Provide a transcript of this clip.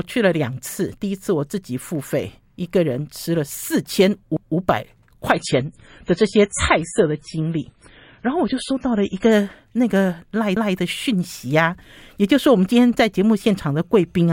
去了两次，第一次我自己付费，一个人吃了四千五百块钱的这些菜色的经历，然后我就收到了一个那个赖的讯息呀，也就是我们今天在节目现场的贵宾